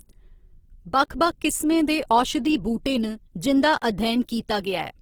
बक्ख बक्ख किस्में दे औशधी बूह्टे न, जिं'दा अध्ययन कीता गेआ ऐ।